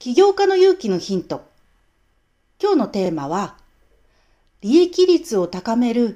起業家の勇気のヒント。今日のテーマは、利益率を高める